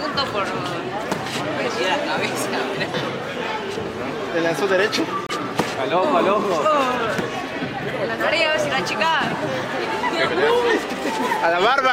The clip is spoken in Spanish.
punto por, por la cabeza. Te lanzó derecho. Al ojo, al ojo. Oh. La si la chica. A la barba.